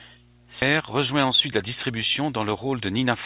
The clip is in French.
Sienna Miller rejoint ensuite la distribution dans le rôle de Nina